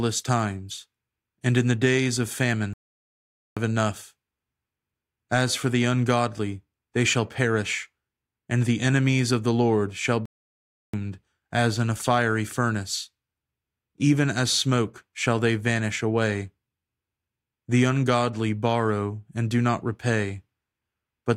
times, and in the days of famine have enough. As for the ungodly, they shall perish, and the enemies of the Lord shall be consumed as in a fiery furnace. Even as smoke shall they vanish away. The ungodly borrow and do not repay, but